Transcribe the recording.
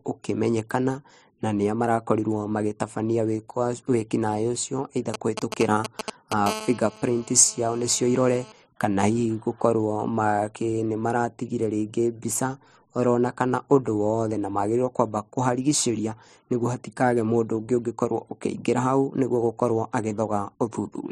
ũkĩmenyekana na nĩya marakorirwo magĩtabania wĩkinaĩ ũcio either kũhĩtũkĩra fingerprint ciao, nicio irore kana hihi gũkorwo nĩmaratigire rĩngĩ mbica, oro ona kana ũndũ o wothe. Namagĩrĩire nĩ kwamba kũharigicĩria nĩguo hatikagĩe mũndũ ũngĩ ũngĩkorwo ũkĩingĩra hau nĩguo gũkorwo agĩthoga ũthuthuria.